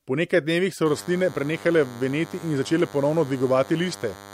Po nekaj dnevih so rastline prenehale veneti in začele ponovno dvigovati liste.